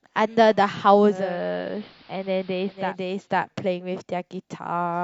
under the houses and then they start playing with their guitar